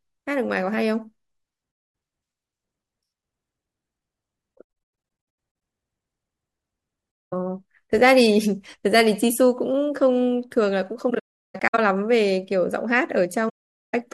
hát được ngoài có hay không thực ra thì thực ra thì Jisoo cũng không thường là cũng không được đánh giá cao lắm về kiểu giọng hát ở trong Blackpink